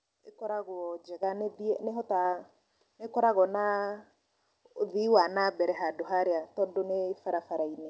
ĩkoragwo njega , nĩ ĩhotaga nĩ ĩkoragwo na ũthii wa na mbere handũ harĩa tondũ nĩ barabara-inĩ.